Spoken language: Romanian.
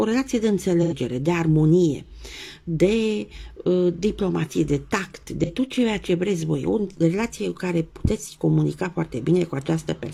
relație de înțelegere, de armonie, de uh, diplomație, de tact, de tot ceea ce vreți voi. O relație în care puteți comunica foarte bine cu această